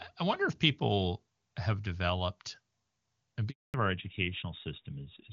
I wonder if people have developed of our educational system is is